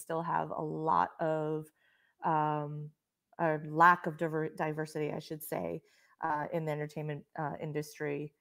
still have a lot of um, a lack of diver- diversity, I should say, uh, in the entertainment uh, industry.